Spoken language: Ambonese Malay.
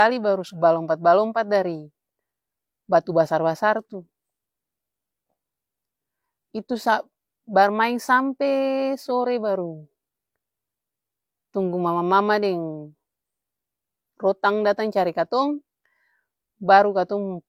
kali, baru su balompat-balompat dari batu basar-basar tuh. itu barmaeng sampe sore baru tunggu mama-mama deng rotang datang cari katong baru katong